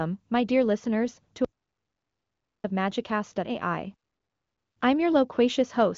my dear listeners, to of Magicast.ai. I'm your loquacious host,